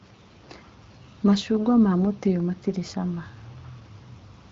Macungwa ma mũtĩ ũyũ matirĩ cama.